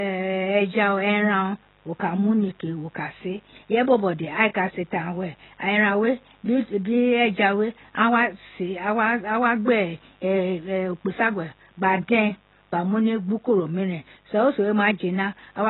eja o eran o wo ka nuni ke wo ku see, ireye bobo de agha ee ka se taghan were eran we bin eja we aghan wa se a wa gba ekpisangue gba den gba mu ni ubukoro miren, so eroso we ma fina a wa